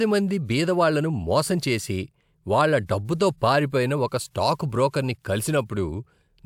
మంది బీదవాళ్ళను మోసం చేసి వాళ్ళ డబ్బుతో పారిపోయిన ఒక స్టాక్ బ్రోకర్ని కలిసినప్పుడు